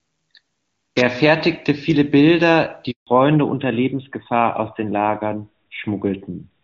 Er fertigte viele Bilder, die Freunde unter Lebensgefahr aus den Lagern schmuggelten.